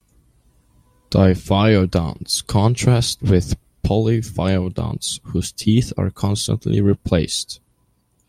Diphyodonts contrast with polyphyodonts, whose teeth are constantly replaced.